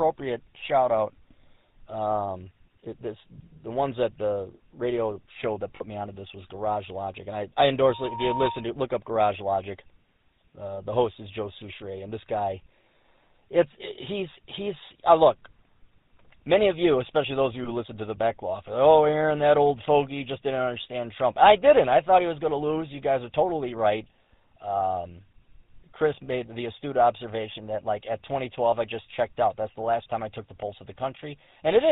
appropriate shout out. Um, it, this the ones that the radio show that put me onto this was Garage Logic, and I I endorse if you listen to look up Garage Logic. Uh, the host is Joe Soucheray, and this guy, it's he's he's uh, look. Many of you, especially those of you who listen to the Beckloff, are like, oh, Aaron, that old fogey just didn't understand Trump. And I didn't. I thought he was going to lose. You guys are totally right. Um, Chris made the astute observation that, like, at 2012, I just checked out. That's the last time I took the pulse of the country. And it